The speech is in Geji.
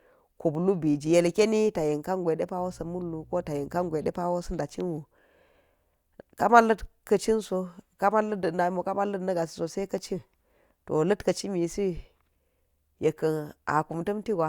kop lubi ji yelkeyi ta̱yen kangwa̱i sa̱ mullu, ko ta̱yen ka̱nwa̱i ɗepa̱wai sa̱da̱cinwu ka̱ma̱n la̱t ka̱ cinso ka̱ma̱n la̱t na̱mi wo ka̱ma̱n la̱st na̱ gasiso saika̱ cin to la̱t ka̱ cinmisi yekkan a kum tamti